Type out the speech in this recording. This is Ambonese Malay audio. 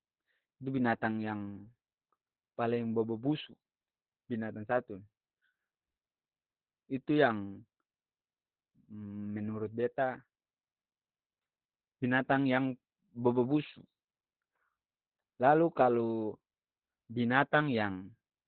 Tu binatang yang paleng bobo busu, binatang satu ni. Itu yang menurut beta binatang yang bobo busu. Lalu kalu binatang yang